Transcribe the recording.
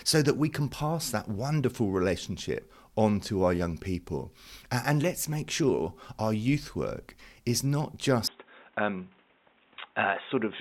so that we can pass that wonderful relationship on to our young people. And let's make sure our youth work is not just. Um, uh, sort of